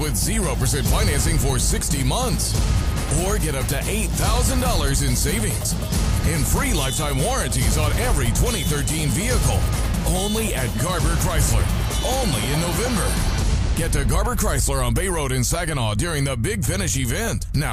with 0% financing for 60 months or get up to $8,000 in savings and free lifetime warranties on every 2013 vehicle. Only at Garber Chrysler. Only in November. Get to Garber Chrysler on Bay Road in Saginaw during the Big Finish event. Now